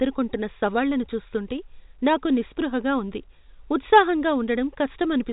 ఎదుర్కొంటున్నసవాళ్ళను చూస్తుంటే నాకు నిస్పృహగా ఉంది, ఉత్సాహంగా ఉండడం కష్టమనిపిస్తోంది.